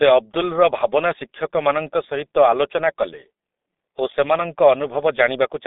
ସେ ଅବ୍‌ଦୁଲ୍‌ର ଭାବନା ଶିକ୍ଷକ ମାନଙ୍କ ସହିତ ଆଲୋଚନା କଲେ ଓ ସେମାନଙ୍କ ଅନୁଭବ ଜାଣିବାକୁ